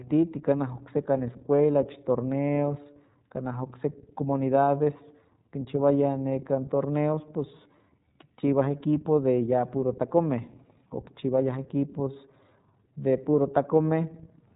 mawiltiti kanah oksekan escuelas ich torneos, kanah oksek comunidades, okinchiwayah nekan torneos pus kichiwah equipo de ya puro takomeh, okichiwayah equipos de puro takomeh,